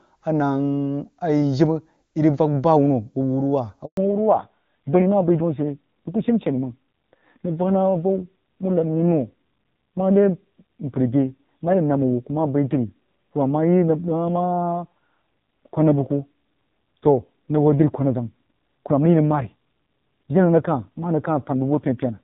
ah neng a yi jibə yi rig vak bah wuno bəg wunwah a wuu awuruwal bani mah bəi daun a she kuh shan shani mang nang vak na avou wuh lahd wuno mare npər beh mare nammah wuh kub mah bəi re rei kurumam mah yi nəng kou nəng bəg kuh toh nəng uho dri kwan azong kurumam rig yi nəng msri jenah nəng kah mah anəg kah pan bəg voh pyen pyenah